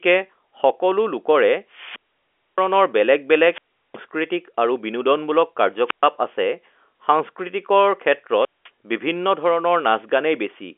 সকলো লোকৰে বেলেগ বেলেগ সাংস্কৃতিক আৰু বিনোদনমূলক কাৰ্যকলাপ আছে সাংস্কৃতিকৰ ক্ষেত্ৰত বিভিন্ন ধৰণৰ নাচ গানেই বেছি